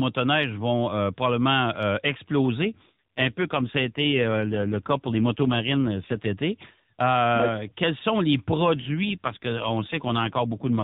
motoneige vont euh, probablement euh, exploser, un peu comme ça a été euh, le, cas pour les motos marines cet été. Quels sont les produits, parce qu'on sait qu'on a encore beaucoup de